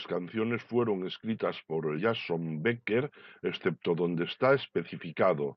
canciones fueron escritas por Jason Becker, excepto donde está especificado.